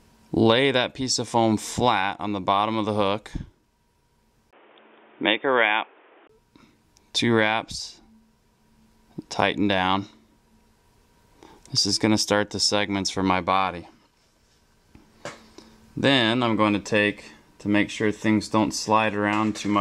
lay that piece of foam flat on the bottom of the hook, make a wrap, two wraps, tighten down. This is going to start the segments for my body. Then I'm going to take, to make sure things don't slide around too